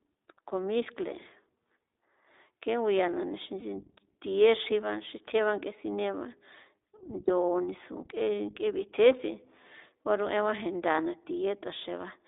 komiscle ke guya na nixin nch'i thiye xiba xritheba ng'e sine ba ndo nisu ng'e ng'e bithese gua ru eban je nda na thi keta xeba